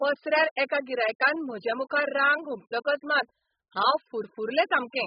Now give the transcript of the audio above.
पसऱ्यार एका गिरायकान म्हजेमुखार रांग हुपतकच मात हांव फुरफुरलें सामकें.